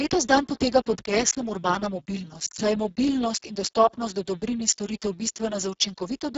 Letos dan poteka pod geslom Urbana mobilnost, saj je mobilnost in dostopnost do dobrin in storitev bistvena za učinkovito